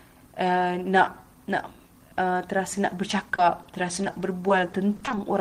uh, nak nak uh, terasa nak bercakap, terasa nak berbual tentang orang